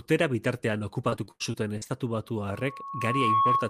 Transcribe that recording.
Urtera bitartean okupatuko zuten estatubatuarrek garia inportatzeari